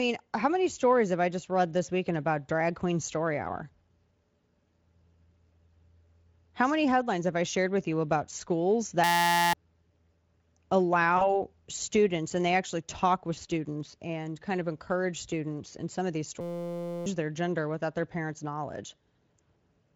mean, how many stories have I just read this weekend about Drag Queen Story Hour? How many headlines have I shared with you about schools that allow students and they actually talk with students and kind of encourage students in some of these stories their gender without their parents' knowledge.